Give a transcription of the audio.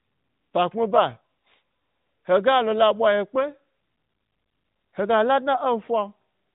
pa kpmi ba hega lo la ɓwa ye kpe hega la ɓe e fa,